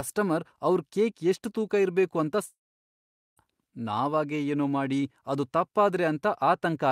customer ಅವ್ರ್ cake ಎಷ್ಟ್ ತೂಕ ಇರ್ಬೇಕು ಅಂತ ನಾವಾಗೇ ಏನೋ ಮಾಡಿ ಅದು ತಪ್ಪಾದ್ರೆ ಅಂತ ಆತಂಕ